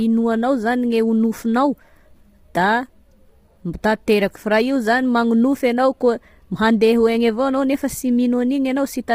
inoanao zagne o nofinao, da tanteraky, fa raha io zany magnonofy anao koa handeha ho egny avao agnao nefa sy mino anigny anao sy